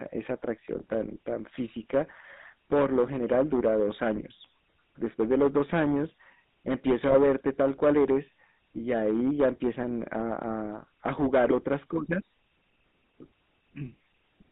esa atracción tan, tan física, por lo general dura dos años. Después de los dos años, empiezo a verte tal cual eres y ahí ya empiezan a, a a jugar otras cosas.